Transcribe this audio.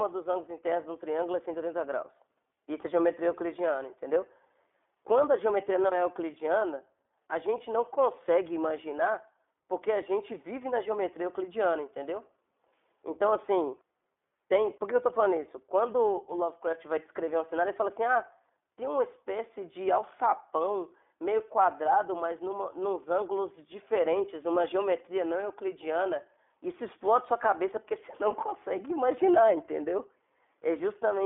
dos ângulos internos de um triângulo é 180 graus. Isso é geometria euclidiana, entendeu? Quando a geometria não é euclidiana, a gente não consegue imaginar porque a gente vive na geometria euclidiana, entendeu? Então, assim, tem, por que eu tô falando isso? Quando o Lovecraft vai descrever um cenário, ele fala assim: ah, tem uma espécie de alçapão meio quadrado, mas numa, nos ângulos diferentes, uma geometria não euclidiana. Isso explode sua cabeça porque você não consegue imaginar, entendeu? É justamente